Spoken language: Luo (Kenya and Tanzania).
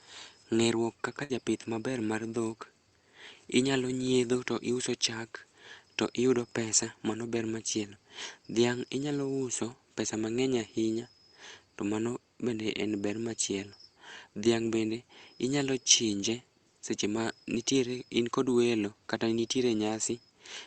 ngeruok kaka japith maber mar dhok inyalo nyiedho to iuso chak to iyudo pesa mano ber machielo, dhiang inyalo uso pesa nageny ahinya to mano bende en ber machielo, dhing bende inyalo chinje e seche ma in kod welo